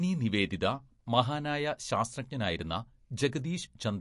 നിവേദിത മഹാനായ ശാസ്ത്രജ്ഞനായിരുന്ന ജഗദീശ്